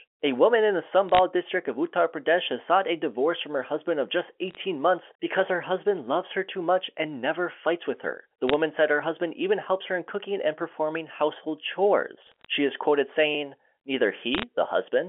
A woman in the Sambhal district of Uttar Pradesh has sought a divorce from her husband of just 18 months because her husband loves her too much and never fights with her. The woman said her husband even helps her in cooking and performing household chores. She is quoted saying, Neither he, the husband,